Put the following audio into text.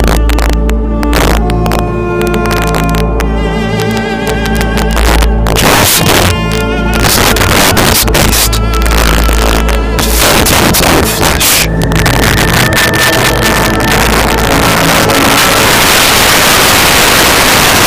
Jerusalem is like a ravenous beast that feeds on its own flesh.